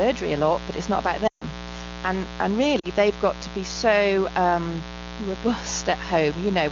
surgery a lot, but it's not about them. And, and really, they've got to be so um, robust at home. You know,